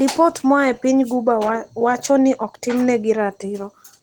Lipot moae piny guba wacho ni okotimnegi ratiro.